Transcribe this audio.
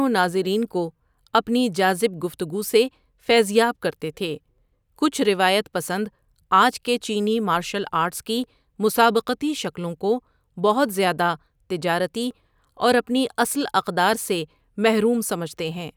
وناظرین کواپنی جاذب گفتگوسے فیضیاب کرتے تھے کچھ روایت پسند آج کے چینی مارشل آرٹس کی مسابقتی شکلوں کو بہت زیادہ تجارتی اور اپنی اصل اقدار سے محروم سمجھتے ہیں۔